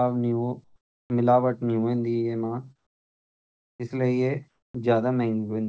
मिलावट नि होंदी ये म, इसलिये य ज्यादा महंगी